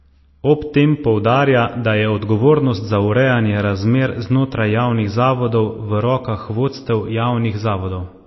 Ob tem poudarja, da je odgovornost za urejanje razmer znotraj javnih zavodov v rokah vodstev javnih zavodov.